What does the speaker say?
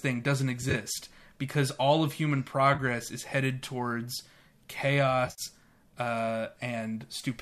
thing doesn't exist because all of human progress is headed towards chaos uh, and